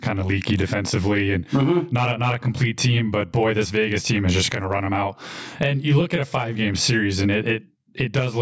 kind of leaky defensively and mm-hmm. not a, not a complete team, but boy, this Vegas team is just going to run them out. And you look at a five game series, and it, it it does